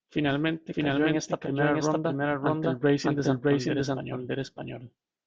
Finalmente cayó en esta Primera Ronda ante el Racing de Santander español.